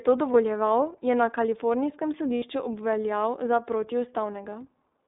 to dovoljeval, je na kalifornijskem sodišču obveljal za protiustavnega.